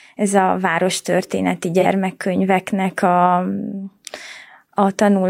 ez a város történeti gyermekkönyveknek a, a